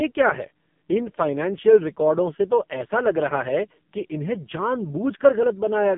क्या है! इन फ़ाइनेंशियल रिकॉर्ड से तो ऐसा लग रहा है कि इन्हें जानबूझकर गलत बनाया